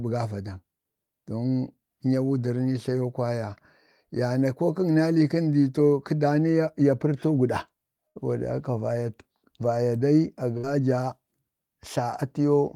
gavadak don wunyuk wujərəni, hayoo kwaya ya nee ko kaŋna liikəndi too ko daa ni ya pətoo igwo saboda haka vaya, vaya dai a gagi, agaja, tla ati yoo